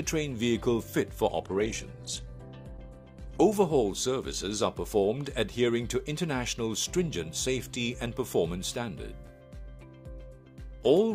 train vehicle fit for operations. Overhaul services are performed adhering to international stringent safety and performance standards. All